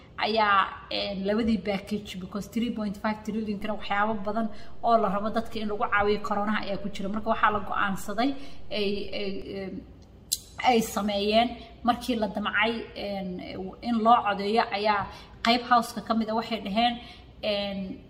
ayaa labadii backage because three point five trillion-kana waxyaabo badan oo la rabo dadka in lagu caawiyo coronaha ayaa ku jira marka waxaa la go-aansaday ay ay sameeyeen markii la damcay in loo codeeyo ayaa qeyb howska ka mida ah. waxay dhaheen